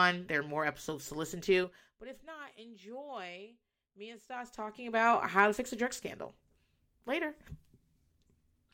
one there are more episodes to listen to but if not enjoy me and stas talking about how to fix a drug scandal later